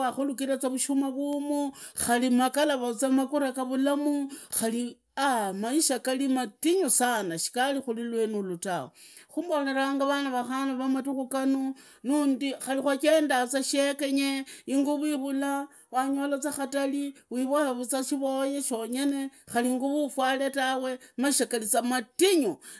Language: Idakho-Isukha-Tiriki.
akhulujile vushuma vuumu khari magalava vuzwa magura gavulamu khari aah maisha matinyu sana shigari khuri lwenulu tawe shimboreranga vana vakhana vamatikhu gana nundi, kwajendaza shegenye inguzu ivulaa, wanyola za khatali wivoe vuzwa shivoyo shenyene khuri inguvu ufwale tawe, maisha gariza mutinya